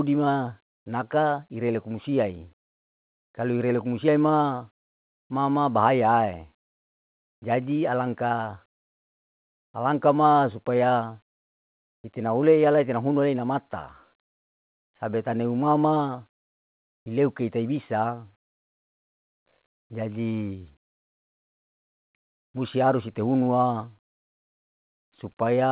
ma naka irele kumusiae, kalu irele kumusia ema, mama bahayae, jadi alangka, alangka ma supaya ite ne yahule yala ite ite nahunue na mata, abetaneu mama ileiku tai bisa, jadi musti harus ite unua supaya